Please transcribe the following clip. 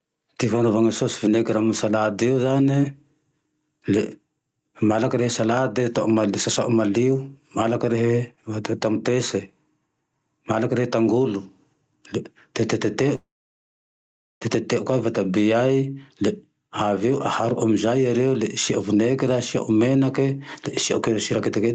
Ty fanaova sôvy vinegra amy ty salady io zane, mangalaky rehe salady atao mali-, sasao laio, mangalake rehe tamotesy e, mangalatsy rehe tangolo, le tetetehio tetetetehio ka vôtabiay, le avy eo aharo amizay iareo le isiao vinegra, isiao menake, le asio sira